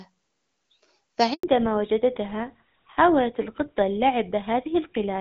فعندما وجدتها حاولت القطة اللعب بهذه القلادة،